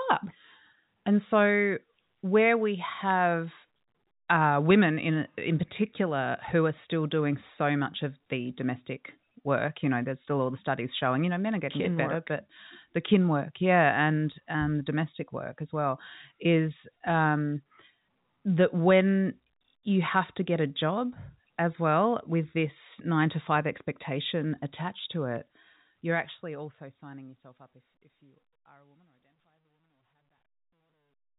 job. And so, where we have uh, women in in particular who are still doing so much of the domestic work, you know, there's still all the studies showing, you know, men are getting kin a bit work. better, but the kin work, yeah, and and the domestic work as well, is um, that when you have to get a job as well with this nine to five expectation attached to it, you're actually also signing yourself up if if you are a woman or identify as a woman or have that sort of